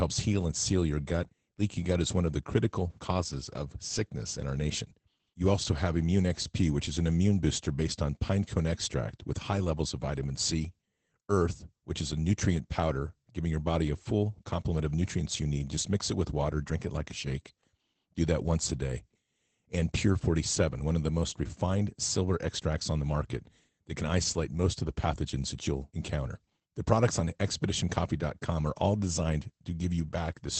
helps heal and seal your gut. Leaky gut is one of the critical causes of sickness in our nation. You also have Immune XP, which is an immune booster based on pine cone extract with high levels of vitamin C, Earth, which is a nutrient powder, giving your body a full complement of nutrients you need. Just mix it with water, drink it like a shake. Do that once a day. And Pure 47, one of the most refined silver extracts on the market that can isolate most of the pathogens that you'll encounter. The products on expeditioncoffee.com are all designed to give you back the